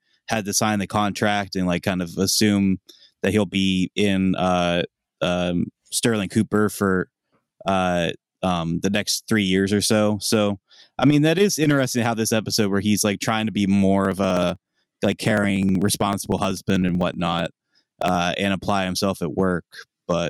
had to sign the contract and like kind of assume that he'll be in uh, um, Sterling Cooper for uh, um, the next three years or so. So, I mean, that is interesting how this episode where he's like trying to be more of a like caring, responsible husband and whatnot, uh, and apply himself at work.